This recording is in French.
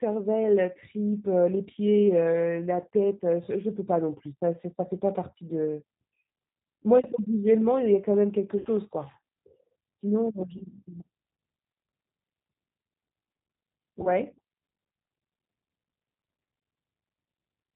cervelle, tripes, euh, les pieds, euh, la tête, euh, je, je peux pas non plus. Ça, ça, ça fait pas partie de, Moi, il faut que visuellement, il y a quand même quelque chose, quoi. Sinon, euh, je- ouais.